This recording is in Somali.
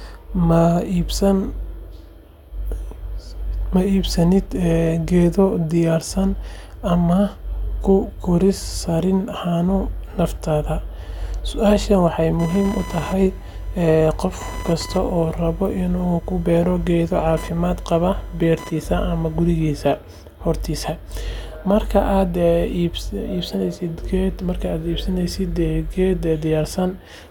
Ma iibsatid geedo diyaarsan ama ma ku korisaa sariir xanaano naftaada? Su’aashani waxay muhiim u tahay qof kasta oo raba inuu ku beero geedo caafimaad qaba beertiisa ama gurigiisa hortiisa. Marka aad iibsatid geedo diyaarsan,